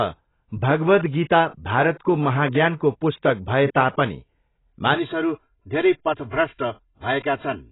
भगवद् गीता भारतको महाज्ञानको पुस्तक भएता पनि मानिसहरू धेरै पथभ्रष्ट भएका छन्।